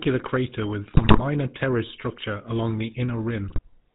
crater with some minor terrace structure along the inner rim.